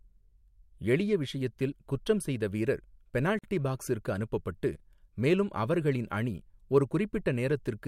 எளிய விஷயத்தில், குற்றம் செய்த வீரர் பெனால்டி பாக்ஸிற்கு அனுப்பப்பட்டு, மேலும் அவர்களின் அணி ஒரு குறிப்பிட்ட நேரத்திற்கு